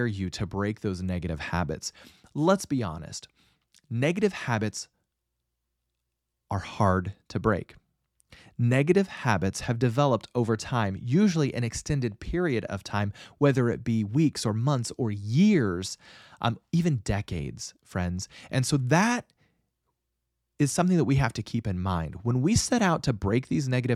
you to break those negative habits. Let's be honest. Negative habits are hard to break. Negative habits have developed over time, usually an extended period of time, whether it be weeks or months or years, um, even decades, friends. And so that is something that we have to keep in mind. When we set out to break these negative